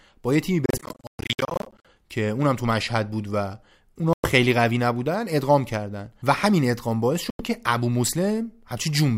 با یه تیمی به اسم آریا که اونم تو مشهد بود و اونا خیلی قوی نبودن ادغام کردن و همین ادغام باعث شد که ابو مسلم همچی جون